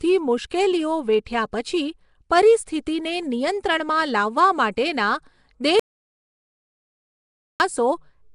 બધી મુશ્કેલીઓ વેઠ્યા પછી, પરિસ્થિતિને નિયંત્રણમાં લાવવા માટેના પ્રયાસો